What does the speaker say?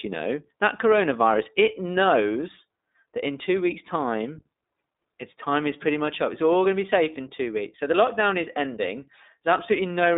you know, that coronavirus, it knows that in two weeks' time, its time is pretty much up. It's all going to be safe in two weeks. So the lockdown is ending. There's absolutely no